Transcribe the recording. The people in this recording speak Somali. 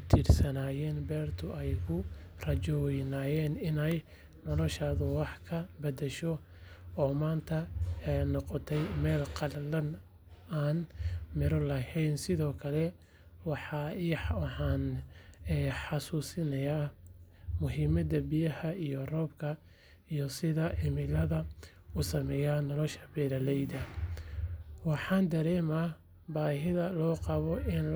tiiraanyoonayaan beertii ay ku rajo weynayeen inay noloshooda wax ka badasho oo maanta noqotay meel qalalan aan midho lahayn sidoo kale waxay i xasuusisaa muhiimada biyaha iyo roobka iyo sida cimiladu u saamayso nolosha beeraleyda waxaan dareemaa baahida loo qabo in